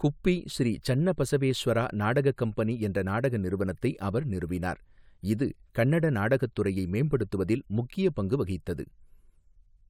குப்பி ஸ்ரீ சன்னபசவேஸ்வரா நாடகக் கம்பெனி என்ற நாடக நிறுவனத்தை அவர் நிறுவினார், இது கன்னட நாடகத் துறையை மேம்படுத்துவதில் முக்கிய பங்கு வகித்தது.